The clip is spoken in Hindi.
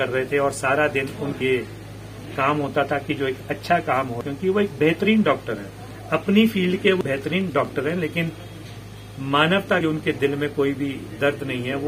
कर रहे थे और सारा दिन उनका ये काम होता था कि जो एक अच्छा काम हो क्योंकि वो एक बेहतरीन डॉक्टर है अपनी फील्ड के बेहतरीन डॉक्टर हैं लेकिन मानवता लिए उनके दिल में कोई भी दर्द नहीं है